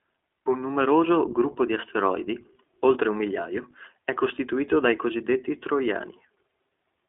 Un numeroso gruppo di asteroidi, oltre un migliaio, è costituito dai cosiddetti troiani.